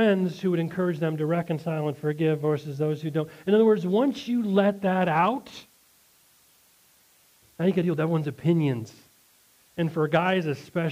friends who would encourage them to reconcile and forgive versus those who don't. In other words, once you let that out, now you can deal with everyone's opinions. And for guys especially,